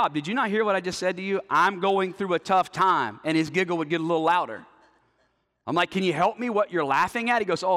did you not hear what I just said to you? I'm going through a tough time. And his giggle would get a little louder. I'm like, Can you help me what you're laughing at? He goes, Oh,